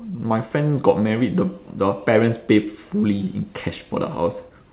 my friends got married the the parents pay fully in cash for the house